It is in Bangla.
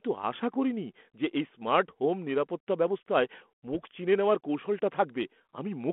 আশা করিনি যে এই স্মার্ট হোম নিরাপত্তা ব্যবস্থায় মুখ চিনে নেওয়ার কৌশলটা থাকবে। আমি